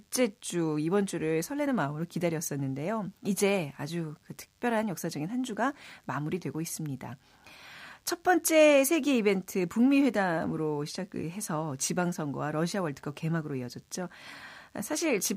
둘째 주, 이번 주를 설레는 마음으로 기다렸었는데요. 이제 아주 그 특별한 역사적인 한 주가 마무리되고 있습니다. 첫 번째 세계 이벤트 북미 회담으로 시작해서 지방선거와 러시아 월드컵 개막으로 이어졌죠. 사실 집안에